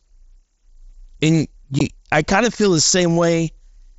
And you, I kind of feel the same way